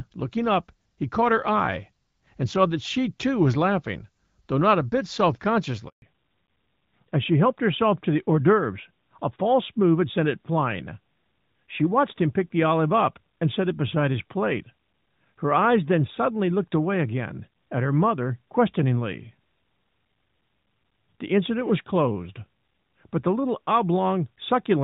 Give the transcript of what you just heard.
looking up, he caught her eye and saw that she too was laughing, though not a bit self consciously. As she helped herself to the hors d'oeuvres, a false move had sent it flying. She watched him pick the olive up and set it beside his plate. Her eyes then suddenly looked away again, at her mother questioningly. The incident was closed, but the little oblong, succulent